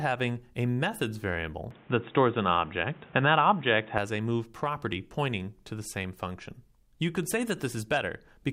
having a methods variable that stores an object, and that object has a move property pointing to the same function. You could say that this is better